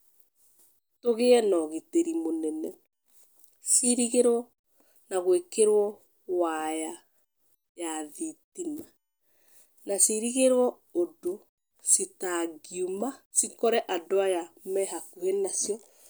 tũgĩe na ũgitĩri mũnene, cirigĩrwo na gwĩkĩrwo waya ya thitima , cirigĩrwo ũndũ itangiuma ikore andũ aya me hakuhĩ nacio,